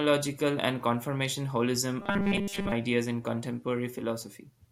Epistemological and confirmation holism are mainstream ideas in contemporary philosophy.